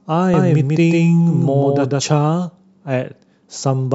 I am meeting Mordechai at Sembawang